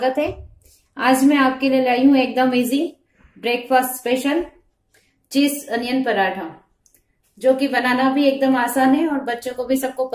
है आज मैं आपके लिए लाई हूँ एकदम easy breakfast special cheese onion paratha जो कि बनाना भी एकदम आसान है और बच्चों को भी सबको